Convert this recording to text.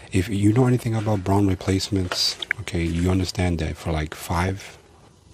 if you know anything about Braun replacements, okay, you understand that for like five